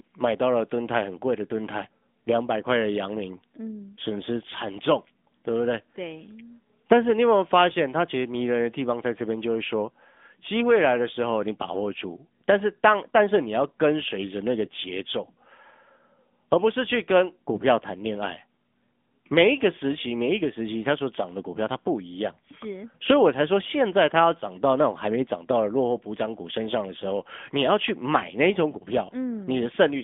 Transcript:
买到了蹲台很贵的蹲台，两百块的阳明，嗯，损失惨重，对不对？对。但是你有没有发现，它其实迷人的地方在这边，就是说，机会来的时候你把握住，但是当但是你要跟随着那个节奏，而不是去跟股票谈恋爱。每一个时期，每一个时期它所涨的股票它不一样，是，所以我才说现在它要涨到那种还没涨到的落后补涨股身上的时候，你要去买那种股票，嗯，你的胜率